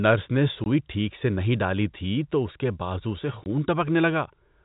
nurse نے سوئی ٹھیک سے نہیں ڈالی تھی تو اس کے بازو سے خون ٹپکنے لگا